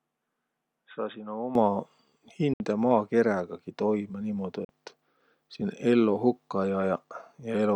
Saasiq nä uma Maakerägagi toimõ, niimuudu, et siin ello hukka ei ajaq, ja